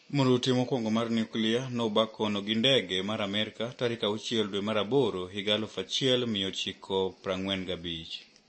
Mrutu mokwongo mar nuklia noba kono gi ndege mar Amerka tarik auchiel dwe mar aboro higa aluf achiel miochiko prang`wen gabich.